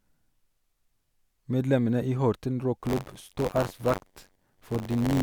Medlemmene i Horten roklubb sto æresvakt for de